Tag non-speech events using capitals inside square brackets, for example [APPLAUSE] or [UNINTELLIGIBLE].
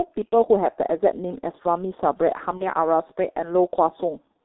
people who have the exact name as Ramli Sarip Hamed [UNINTELLIGIBLE] and Low Kway Song